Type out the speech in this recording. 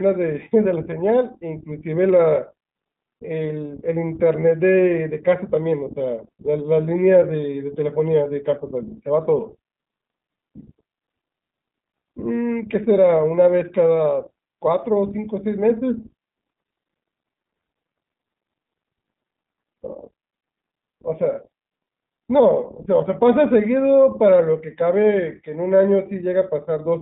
de, de la señal, inclusive la, el, el internet de, de casa también, o sea, la- las líneas de, de telefonía de casa también, se va todo. Mm, ¿qué será? Una vez cada cuatro, cinco, seis meses, o sea, No, o sea, o sea, pasa seguido para lo que cabe, que en un año sí llega a pasar dos,